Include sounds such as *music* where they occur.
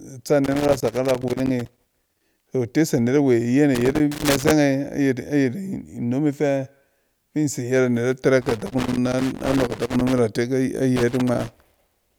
*hesitation* tsane narak na ra ku weneng e. Tɔ ites anet awe iye ne iyet imɛsɛng e ayɛt inom e fɛ, fin se yɛt anet na tɛrɛk kɛ adakunom na nɔk adakunom iratek ayɛt e ngma.